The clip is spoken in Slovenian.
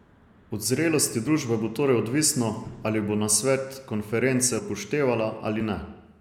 Od zrelosti družbe bo torej odvisno, ali bo nasvet konference upoštevala ali ne.